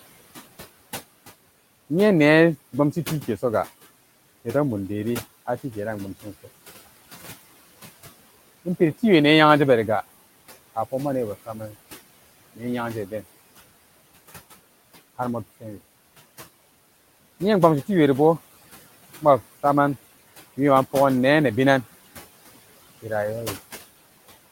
innyene bomshi tike soga nedon bum deni atike dan bomshin so inpiritiwe neyeganjebenga apukmanan mibesaman nenyeganjebeben har ma duksen wee inye inbomsi tiweribo maa saman wiman bogan ne nebinan e rayuwa we